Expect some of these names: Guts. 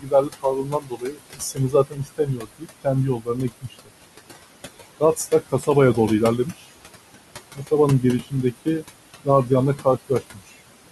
giderli tavrından dolayı biz seni zaten istemiyoruz deyip kendi yollarına gitmişler. Guts da kasabaya doğru ilerlemiş. Kasabanın girişindeki gardiyanla karşılaşmış.